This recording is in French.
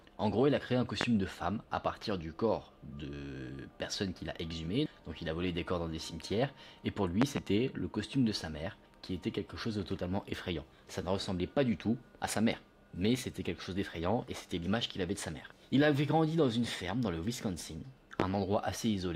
En gros, il a créé un costume de femme à partir du corps de personnes qu'il a exhumées, donc il a volé des corps dans des cimetières, et pour lui, c'était le costume de sa mère, qui était quelque chose de totalement effrayant. Ça ne ressemblait pas du tout à sa mère, mais c'était quelque chose d'effrayant, et c'était l'image qu'il avait de sa mère. Il avait grandi dans une ferme dans le Wisconsin, un endroit assez isolé,